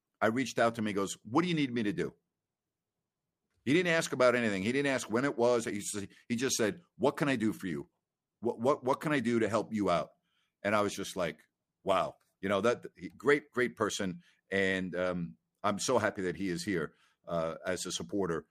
I reached out to him. He goes, What do you need me to do? He didn't ask about anything. He didn't ask when it was. He just said, What can I do for you? What, what, what can I do to help you out? And I was just like, Wow, you know that great great person and um, I'm so happy that he is here uh, as a supporter